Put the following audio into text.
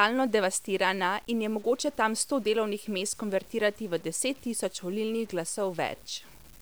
devastirana in je mogoče tam sto delovnih mest konvertirati v deset tisoč volilnih glasov več.